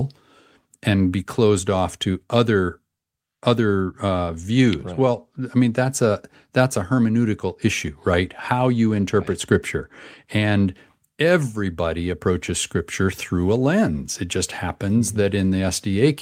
and be closed off to other other uh, views. Right. Well, I mean that's a that's a hermeneutical issue, right? How you interpret right. scripture, and everybody approaches scripture through a lens. It just happens mm-hmm. that in the SDA